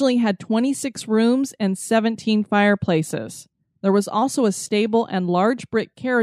had 26 rooms and 17 fireplaces. There was also a stable and large brick carriage